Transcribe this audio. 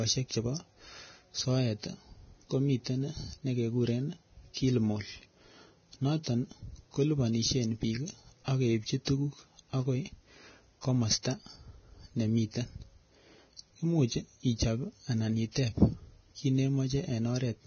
tugosiek chebo soet komiten ne keguren Kilimall ko noton koliponisien biik ak keipchi tuguk agoi komosta nemiten imuch ichop anan itep kiit nemoche en oret